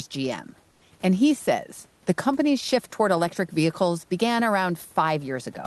GM, and he says the company's shift toward electric vehicles began around five years ago